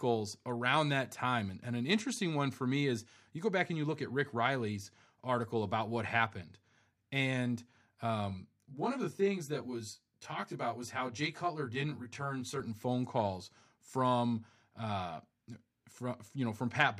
articles around that time, and, and an interesting one for me is you go back and you look at Rick Reilly's article about what happened, and um, one of the things that was talked about was how Jay Cutler didn't return certain phone calls from. Uh, from you know from Pat